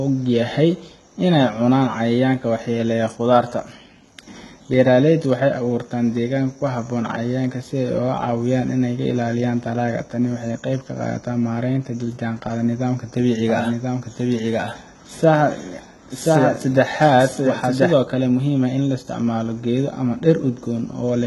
yaqaannaa inay cunaan cayayaanka waxyeellada qudaarteena. Beeraleydu waxay abuuraan deegaan gaar ah si ay ugu caawiyaan ilaalinta dalagyada. Tani waxay qayb ka qadhata maaraynta dabiiciga ah. taan sadaxaat waxaa sidhokale muhhim aaah in la isticmaalo geedoama diir udgoon oo